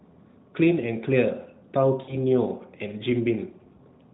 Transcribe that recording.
Clean and Clear Tao Kae Noi and Jim Beam